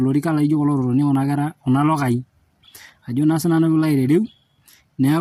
lorikan laijo kulo ilokai ajo na sinanu pilo aitereu neaku